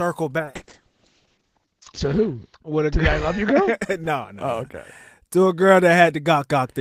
circle back. To who? With a girl. I love you girl? no, no. Oh, okay. To a girl that had the Gok Gok three